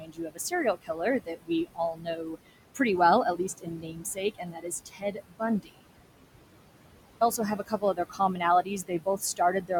you of a serial killer that we all know pretty well, at least in namesake, and that is Ted Bundy. also have a couple other commonalities. They both started their